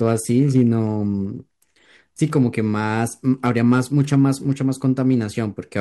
así, sino mm, sí como que más, mm, habría más, mucha más, mucha más contaminación, porque